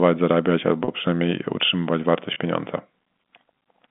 zarabiać albo przynajmniej utrzymywać wartość pieniądza.